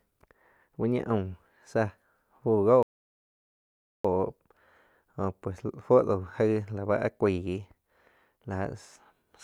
úh ñi aum tzáh fu góo, jho pues fuo dau aig la bá áh kuaig, lah